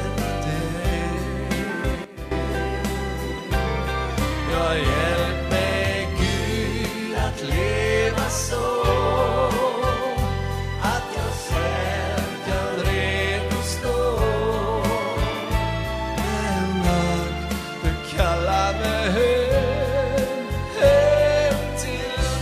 soul.